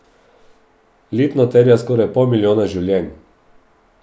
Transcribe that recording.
Letno terja skoraj pol milijona življenj.